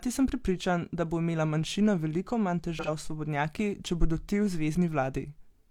sem prepričan, da bo imela manjšina veliko manj težav s svobodnjaki, če bodo ti v zvezni vladi.